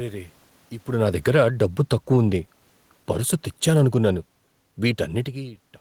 అరెరే! ఇప్పుడు నా దగ్గర డబ్బు తక్కువుంది, పర్సు తెచ్చాననుకున్నాను. వీటన్నింటికి